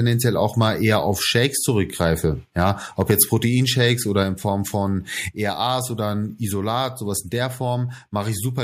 tendenziell auch mal eher auf Shakes zurückgreife. Ja, ob jetzt Proteinshakes oder in Form von ERAs oder ein Isolat, sowas in der Form, mache ich super